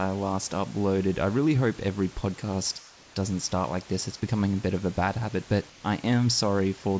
I last uploaded. I really hope every podcast doesn't start like this. It's becoming a bit of a bad habit, but I am sorry for